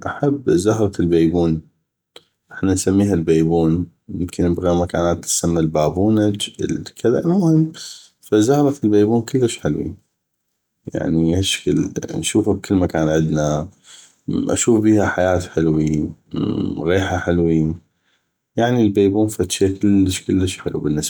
احب زهرة البيبون احنا نسميها البيبون يمكن بغيغ مكان تتسمى البابونج ال كذا المهم ف زهره البيبون كلش حلوي يعني هشكل نشوفه بكل مكان عدنا اشوف بيها حياة حلوي غيحه حلوي يعني البيبون فدشي كلش كلش حلو بالنسبه